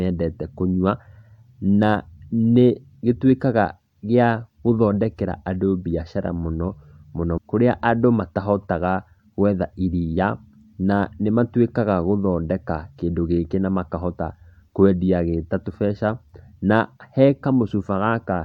mendete kũnyua, na nĩ gĩtuĩkaga gĩa gũthondekera andũ biacara mũno, mũno kũrĩa andũ matahotaga gwetha iriia, na nĩmatuĩkaga gũthondeka kĩndũ gĩkĩ na makahota kwendi gĩta tũmbeca. Na he kamũcuba gaka